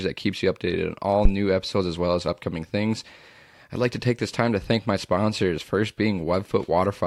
that keeps you updated on all new episodes as well as upcoming things. I'd like to take this time to thank my sponsors, first being Webfoot Waterfowl.